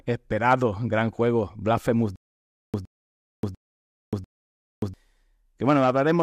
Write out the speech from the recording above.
esperado, gran juego, Blasphemous Que bueno, hablaremos